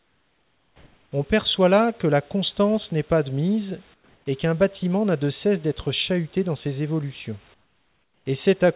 On perçoit là que la constance n'est pas de mise et qu'un bâtiment n'a de cesse d'être chahuté dans ses évolutions. Et c'est à